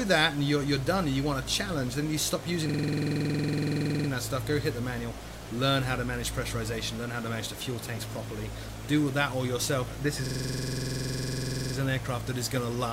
that and you're, you're done and you want a challenge, then you stop using that stuff, go hit the manual, learn how to manage pressurization, learn how to manage the fuel tanks properly, do that all yourself. This is an aircraft that is going to